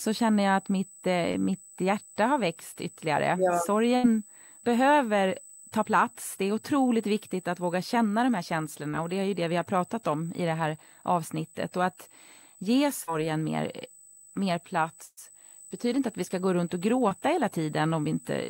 så känner jag att mitt, eh, mitt hjärta har växt ytterligare. Ja. Sorgen behöver ta plats. Det är otroligt viktigt att våga känna de här känslorna och det är ju det vi har pratat om i det här avsnittet. Och att ge sorgen mer, mer plats betyder inte att vi ska gå runt och gråta hela tiden om vi inte